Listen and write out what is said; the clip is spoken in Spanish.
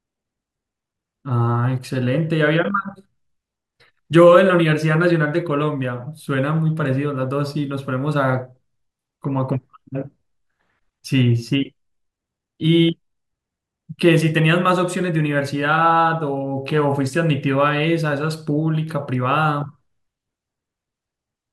Ah, excelente. Y había más. Yo en la Universidad Nacional de Colombia, suena muy parecido las dos y nos ponemos a como a comparar. Sí, sí. Y que si tenías más opciones de universidad o que o fuiste admitido a esa, esa es pública, privada.